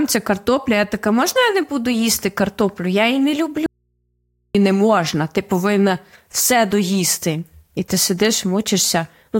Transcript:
ця картопля. Я така, можна я не буду їсти картоплю? Я її не люблю. не можна. Ти повинна все доїсти. І ти сидиш, мучишся. Ну